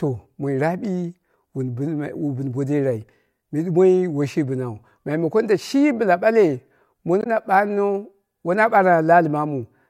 to moi raapi wun ɓɨnmai wu ɓɨn bo derai, mɨ ɗumoiyi woi shi ɓɨnai maimakon da shi bɨla ɓale mono na ɓarɨno woi na barana la ali maamuu